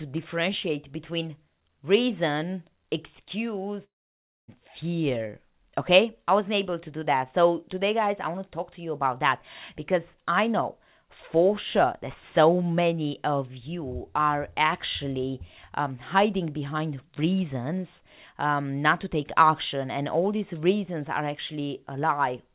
differentiate between reason excuse fear okay i wasn't able to do that so today guys i want to talk to you about that because i know for sure that so many of you are actually um, hiding behind reasons um, not to take action, and all these reasons are actually a lie.